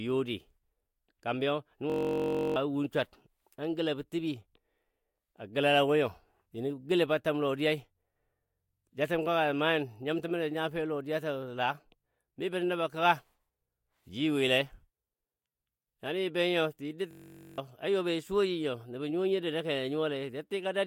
yo adi kambiyo nəga kwagɔ win chwar, an gəla bə tibii a gəlala wo nyo juni bə gəle fa təm lodiyai jatəm kəka manyən nyimtəm mo ja nya fe a lodiya ta laa mii bən nə nəb a kəka jiwi lei nani jə be nyiu shi jə dou a jə you be jə suwaji nyo nəbɔ nyuwa nyiyo daddiya lei kena jə nyuwa lai ja tika